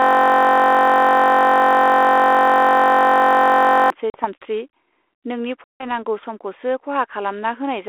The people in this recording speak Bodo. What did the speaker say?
दामोनसै सानस्त्रि नोंनि फरायनांगौ समखौसो खहा खालामना होनाय